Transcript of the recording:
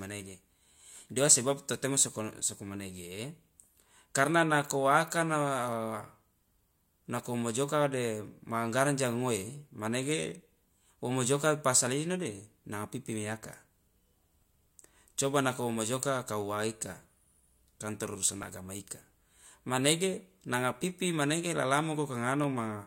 manege idoa sebab totemo soko sokomanege karna nako wo akana nako mojoka de ma anggaran ja ngoe manege womojoka pasalino de nanga pipi meiyaka coba nako womojoka kua ika kantor urusan agama ika manege nanga pipi manege ilalamoko kangano ma